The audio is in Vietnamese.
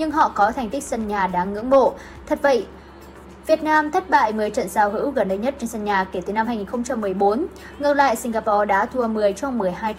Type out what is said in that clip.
nhưng họ có thành tích sân nhà đáng ngưỡng mộ. Thật vậy, Việt Nam thất bại 10 trận giao hữu gần đây nhất trên sân nhà kể từ năm 2014. Ngược lại, Singapore đã thua 10 trong 12